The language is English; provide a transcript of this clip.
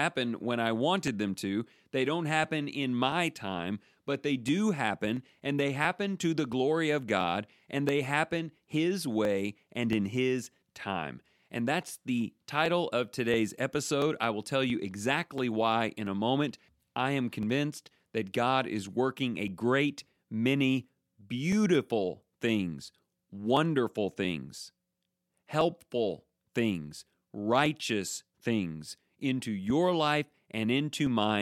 happen when I wanted them to. They don't happen in my time, but they do happen, and they happen to the glory of God, and they happen His way and in His time. And that's the title of today's episode. I will tell you exactly why in a moment. I am convinced that God is working a great many beautiful things, wonderful things, helpful things righteous things into your life and into mine